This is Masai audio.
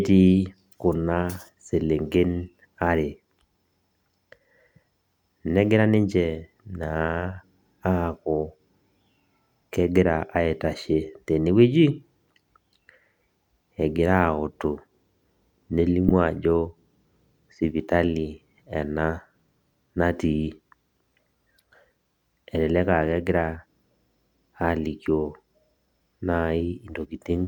netii kuna selenken are. Negira ninche naa aaku kegira aitashe tenewueji, egira autu nelimu ajo sipitali ena natii. Elelek ah kegira alikio nai intokiting